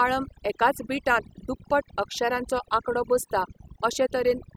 काळम एकाच बीटांत दुप्पट अक्षरांचो आंकडो बसता, अशे तरेन